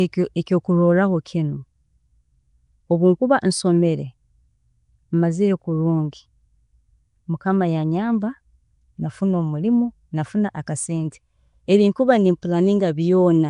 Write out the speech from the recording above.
ekyokurorraho kinu, obu nkuba nsomere, mazire kulungi, mukama yanyamba nafuna omulimo, nafuna akasente, ebinkuba nimpuraniinga byoona